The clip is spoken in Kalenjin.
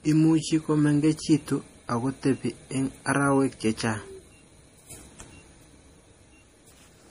Imuchii komemgechitu akotepi eng arawek chechaang